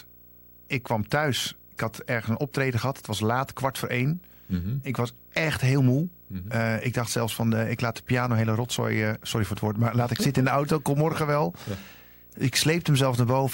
Ik kwam thuis, ik had ergens een optreden gehad, het was laat, kwart voor één. Mhm. Ik was echt heel moe. Mhm. ik dacht zelfs van, de, ik laat de piano hele rotzooi, sorry voor het woord, maar laat ik zitten in de auto, kom morgen wel. Ja. Ik sleepte hem zelf naar boven